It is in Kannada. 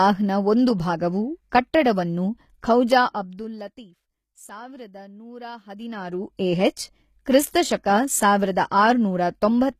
ಗಾಹ್ ನ ಒಂದು ಭಾಗವು ಕಟ್ಟಡವನ್ನು ಖವ್ಜಾ ಅಬ್ದುಲ್ ಲತೀಫ಼್ ಸಾವಿರದ ನೂರಹದಿನಾರು ಎಹೆಚ್ ಕ್ರಿಸ್ತ ಶಕ ಸಾವಿರದ ಆರುನೂರ ತೊಂಬತ್ತೆಂಟು